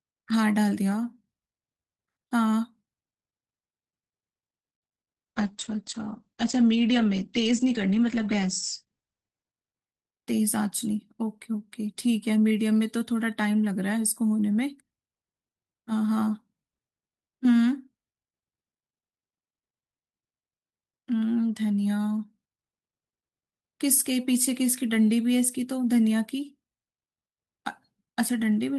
हाँ डाल दिया हाँ अच्छा अच्छा अच्छा मीडियम में तेज नहीं करनी मतलब गैस तेज आंच नहीं ओके ओके ठीक है मीडियम में तो थोड़ा टाइम लग रहा है इसको होने में हाँ हम्म हम्म धनिया किसके पीछे की इसकी डंडी भी है इसकी तो धनिया की अ- अच्छा डंडी भी